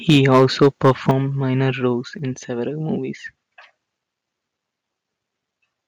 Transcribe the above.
He also performed minor roles in several movies.